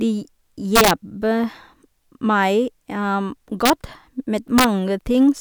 De hjelper meg godt med mange ting.